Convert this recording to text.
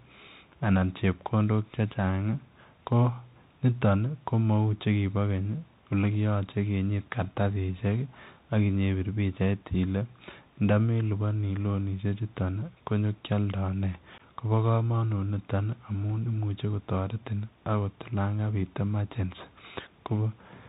anan chekondok chechang ko Niton komau che kino Keny chekiyoche kinyit kartasisyek ak inyeibir pichait ile ndomeliponi lonisiek chuton nyokiolndoi ne kobo komonut Niton amun imuche kotoretin akot olon Kabit emergency ko